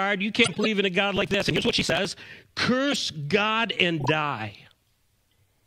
hard. You can't believe in a God like this. And here's what she says curse God and die.